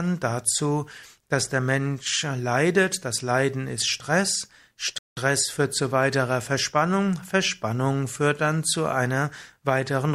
dann dazu, dass der Mensch leidet, das Leiden ist Stress, Stress führt zu weiterer Verspannung, Verspannung führt dann zu einer weiteren